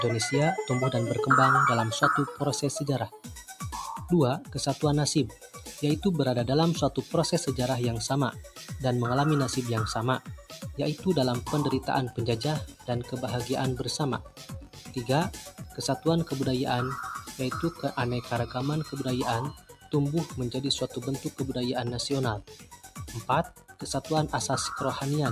Indonesia tumbuh dan berkembang dalam suatu proses sejarah. Dua, kesatuan nasib, yaitu berada dalam suatu proses sejarah yang sama dan mengalami nasib yang sama, yaitu dalam penderitaan penjajah dan kebahagiaan bersama. Tiga, kesatuan kebudayaan, yaitu keanekaragaman kebudayaan tumbuh menjadi suatu bentuk kebudayaan nasional. 4. Kesatuan asas kerohanian,